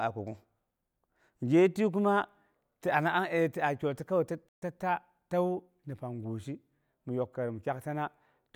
a kuk'ung. Gye ti kuma, ti anangngas ti a tolta kowai ta ti ta tawu ni pang guisi mi yok kəi mi taktana, ti